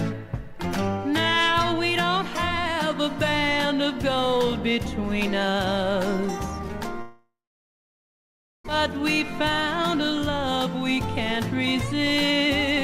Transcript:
of gold between us. But we found a love we can't resist.